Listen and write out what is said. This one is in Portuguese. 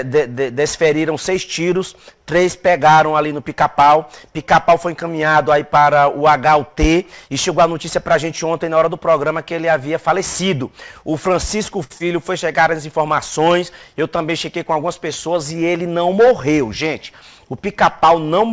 de, desferiram seis tiros, três pegaram ali no Pica-Pau, Pica-Pau foi encaminhado aí para o HUT e chegou a notícia para a gente ontem na hora do programa que ele havia falecido. O Francisco Filho foi chegar às informações, eu também chequei com algumas pessoas e ele não morreu, gente. O Pica-Pau não